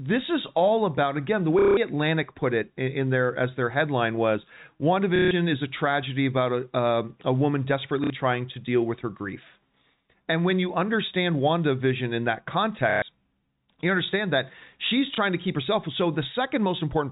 This is all about again the way Atlantic put it in, in their as their headline was WandaVision is a tragedy about a, a woman desperately trying to deal with her grief. And when you understand WandaVision in that context, you understand that she's trying to keep herself. So the second most important